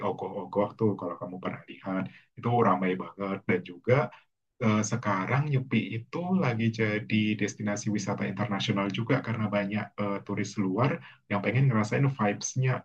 ogoh-ogoh tuh kalau kamu pernah lihat itu ramai banget dan juga eh, sekarang Nyepi itu lagi jadi destinasi wisata internasional juga karena banyak eh, turis luar yang pengen ngerasain vibes-nya